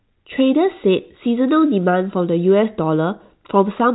traders said seasonal demand for the U S dollar from some